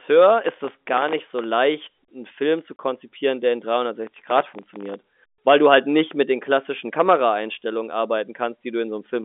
Regisseur ist, es gar nicht so leicht, einen Film zu konzipieren, der in 360 Grad funktioniert. Weil du halt nicht mit den klassischen Kameraeinstellungen arbeiten kannst, die du in so einem Film